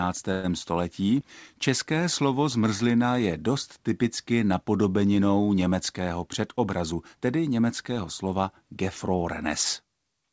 století, české slovo zmrzlina je dost typicky napodobeninou německého předobrazu, tedy německého slova Gefrorenes.